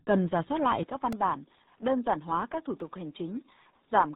cần giả soát lại các văn bản, đơn giản hóa các thủ tục hành chính, giảm